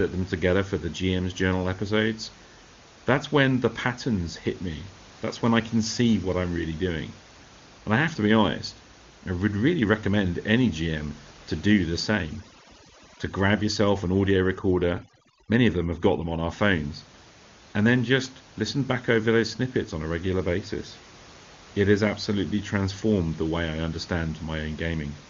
them together for the GM's Journal episodes, that's when the patterns hit me. That's when I can see what I'm really doing. And I have to be honest, I would really recommend any GM to do the same. To grab yourself an audio recorder, many of them have got them on our phones, and then just listen back over those snippets on a regular basis. It has absolutely transformed the way I understand my own gaming.